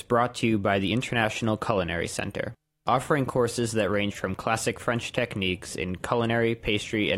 brought to you by the International Culinary Center, offering courses that range from classic French techniques in culinary, pastry, and